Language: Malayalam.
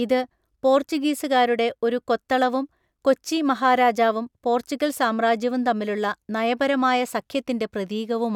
ഇത് പോർച്ചുഗീസുകാരുടെ ഒരു കൊത്തളവും കൊച്ചി മഹാരാജാവും പോർച്ചുഗൽ സാമ്രാജ്യവും തമ്മിലുള്ള നയപരമായ സഖ്യത്തിൻ്റെ പ്രതീകവുമാണ്.